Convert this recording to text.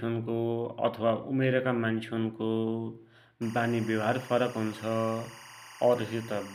मान्सुनको अथवा उमेरका मान्सुनको वानी व्यवहार फरक हुन्छ, औरसित